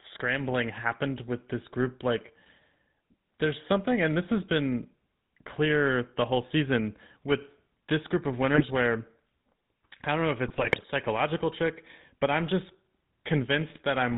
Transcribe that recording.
scrambling happened with this group. Like, there's something, and this has been clear the whole season with this group of winners where I don't know if it's like a psychological trick, but I'm just convinced that I'm